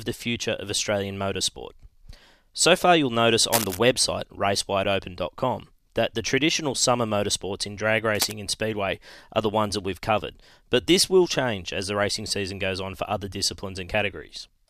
the future of Australian motorsport. So far, you'll notice on the website racewideopen.com that the traditional summer motorsports in drag racing and speedway are the ones that we've covered, but this will change as the racing season goes on for other disciplines and categories.